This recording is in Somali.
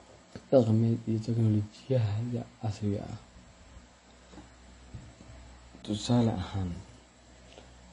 dhaqameed iyo tiknoolajiyada casriga ah. Tusaale ahaan,